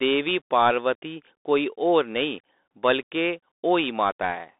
देवी पार्वती कोई होर नेई बल्के अहोई माता ऐ।